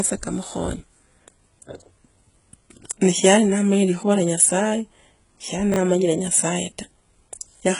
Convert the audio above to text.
kamkhonye Neishali na meri khopare nyasaye, chana ma nyire nyasaye ta.